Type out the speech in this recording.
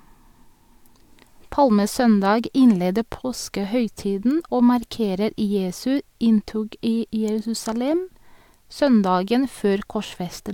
Palmesøndag innleder påskehøytiden og markerer Jesu inntog i Jerusalem søndagen før korsfestelsen.